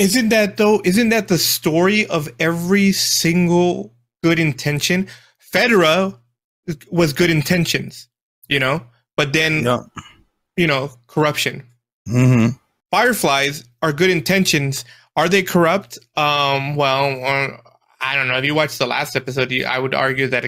Isn't that though? Isn't that the story of every single good intention? Fedra was good intentions, you know, but then yeah. you know corruption. Mm-hmm. Fireflies are good intentions. Are they corrupt? Um, well, uh, I don't know. If you watched the last episode, you, I would argue that